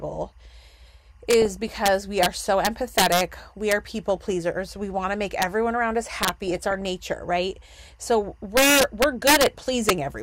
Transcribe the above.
struggle is because we are so empathetic. We are people pleasers. We want to make everyone around us happy. It's our nature, right? So we're we're good at pleasing